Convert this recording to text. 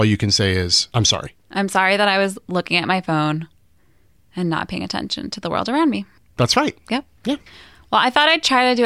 you can say is, I'm sorry. I'm sorry that I was looking at my phone and not paying attention to the world around me. That's right. Yep. Yeah. Well, I thought I'd try to do